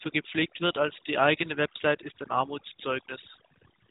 gepflegt wird als die eigene Website, ist ein Armutszeugnis.